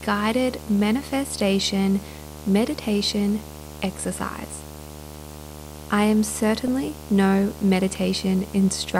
guided manifestation meditation exercise. I am certainly no meditation instructor